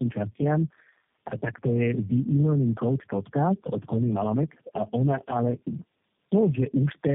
tým častiam, a tak to je The e-learning coach podcast od Connie Malamet. A ona, ale to, že už